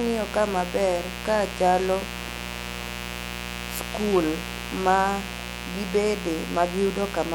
ang'iyo ka maber, ka chalo skul, ma gibede, ma giyudo kama